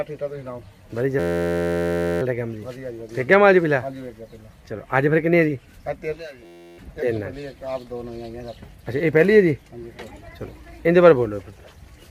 ਠੀਕ ਠਾਕ ਤੁਸੀਂ ਸੁਣਾਓ ਬੜੀ ਚੱਲਦਾ ਕੰਮ ਜੀ ਵਧੀਆ ਜੀ ਵਧੀਆ ਮਾਲ ਜੀ ਪਿਲਾ ਹਾਂਜੀ ਚਲੋ ਅੱਜ ਫਿਰ ਕਿੰਨੇ ਆ ਜੀ ਅੱਜ ਤਿੰਨ ਆ ਜੀ ਆਪ ਦੋ ਨਵੀਆਂ ਆਈਆਂ ਅੱਛਾ ਇਹ ਪਹਿਲੀ ਹੈ ਜੀ ਚਲੋ ਇਹਦੇ ਬਾਰੇ ਬੋਲੋ